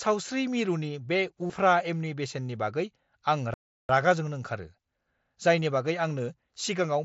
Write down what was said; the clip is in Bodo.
सावस्रि मिरुनि बे उफ्रा एमनि बेसेननि बागै आं रागा जोंनो ओंखारो, जायनि बागै आंनो सिगाङाव